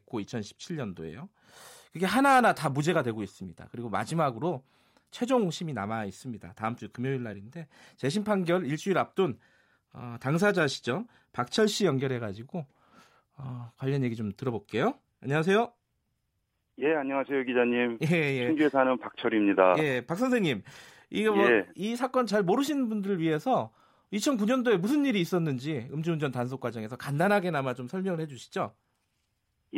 2017년도에요. 그게 하나하나 다 무죄가 되고 있습니다. 그리고 마지막으로 최종 심이 남아 있습니다. 다음 주 금요일 날인데 재심 판결 일주일 앞둔 어, 당사자시죠 박철 씨 연결해가지고 어, 관련 얘기 좀 들어볼게요. 안녕하세요. 예, 안녕하세요, 기자님. 예, 예. 충주에 사는 박철입니다. 예, 박 선생님. 이거 뭐, 예. 이 사건 잘 모르시는 분들을 위해서 2009년도에 무슨 일이 있었는지 음주운전 단속 과정에서 간단하게나마 좀 설명을 해 주시죠.